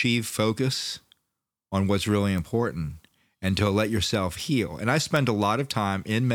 achieve focus on what's really important and to let yourself heal. And I spent a lot of time in